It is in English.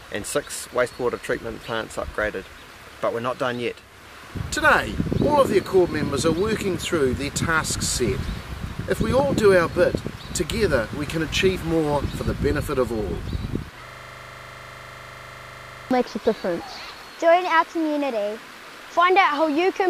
and six wastewater treatment plants upgraded. But we're not done yet. Today, all of the Accord members are working through their task set. If we all do our bit, together we can achieve more for the benefit of all. makes a difference. Join our community. Find out how you can